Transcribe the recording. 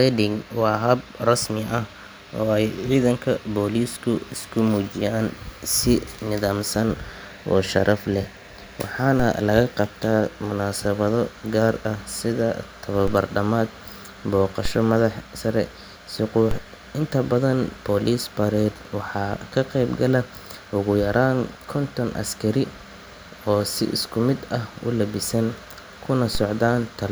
parading waa hab rasmi ah oo ay ciidanka boolisku isku muujiyaan si nidaamsan oo sharaf leh, waxaana lagu qabtaa munaasabado gaar ah sida tababar dhammaad, booqasho madax sare ama xus qaran. Inta badan police parade waxaa ka qeyb gala ugu yaraan konton askari oo si isku mid ah u labisan, kuna socdaan